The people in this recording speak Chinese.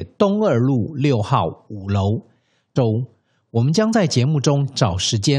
东二路六号五楼，收。我们将在节目中找时间